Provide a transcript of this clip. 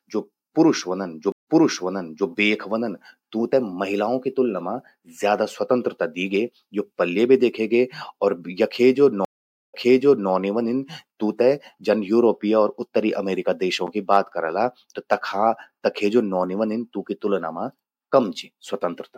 ज्वो पुरुष व्हंदन, बेख व्हंदन तूंते महिलाओं की तुलना मां ज्यादा स्वतंत्रता दी ग्ये। यो पल्ये बे देख्ये गे। और यखे ज्वो नौनि व्हंदिन तूंते जन यूरोपूय और उत्तरी अमेरिका देशूं कि बात करला, त तखा तखे ज्वो नौनी व्हंदिन तूंकि तुलना मां कम चि संवतंत्रता।